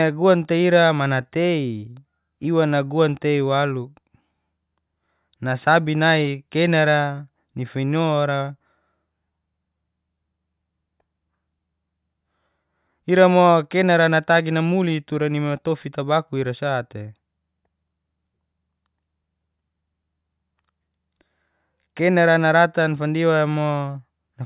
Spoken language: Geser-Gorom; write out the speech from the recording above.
guan tei ira mana tei, iwa naguan tei walu nasabi nai kena'ra ni finora ira mo kena natagi namuli tura ni matofi tabaku ira sa'te, kena naratan fandiwa mo